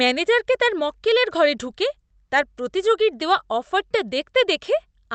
ম্যানেজারকে তার মক্কেলের ঘরে ঢুকে তার প্রতিযোগীর দেওয়া অফারটা দেখতে দেখে